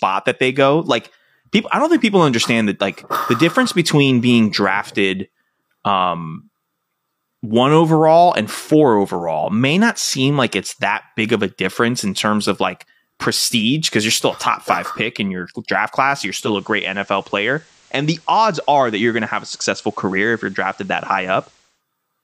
that they go. Like people, I don't think people understand that like the difference between being drafted um, one overall and four overall may not seem like it's that big of a difference in terms of like prestige because you're still a top five pick in your draft class. You're still a great NFL player. And the odds are that you're going to have a successful career if you're drafted that high up.